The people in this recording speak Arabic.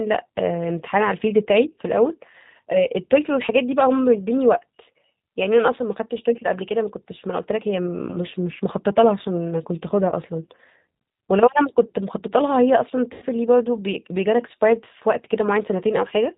لا آه، امتحان على الفيلد بتاعي في الأول آه، التويفل والحاجات دي بقى هم مديني وقت يعني انا اصلا ما خدتش تويفل قبل كده ما كنتش ما أنا قلت لك هي م- مش مش مخططه لها عشان كنت اخدها اصلا ولو انا ما كنت مخططه لها هي اصلا التويفل دي برضه بيجالك اكسبايرد في وقت كده معين سنتين او حاجه